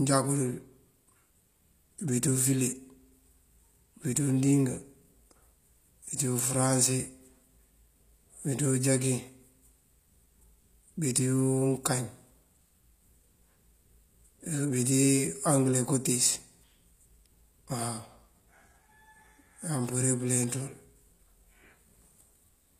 unjakú dël bí ţí ufule, bí ţí undingá, bí ţí ufёranse, bí ţí ujakin, bí ţí unkañ, bí ţí angële kotíis wawa. ngan bëliyëng manjá kaleenţ ngul.